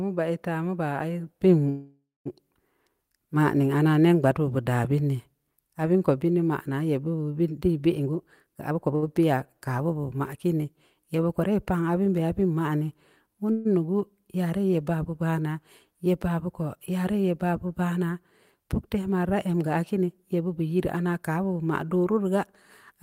mu bai taa, mu baa, ai bin manin ana neb gbad beud aah da beun dii, abu ko bid beu teu manaa, yeb beun beud diin ben gu, keu nenaa beu beya kah beud ari man dii, yeb beud ko dai paan aah beun beya beun man dii, nwundu gu ya dai yeb ba bid baa naa, yeb baa beud ko yaa dai, yeb baa beud baa naa, ouktema rii da em geu aah kiini, yeb beud bu yid anaa kah beu bud beu nyam doo rii gaa,